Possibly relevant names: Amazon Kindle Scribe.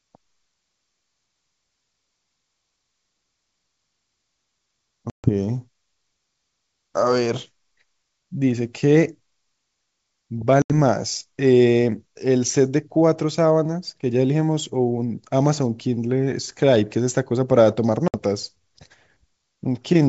Ok. A ver, dice que vale más eh, el set de cuatro sábanas que ya elegimos o un Amazon Kindle Scribe, que es esta cosa para tomar notas. Un Kindle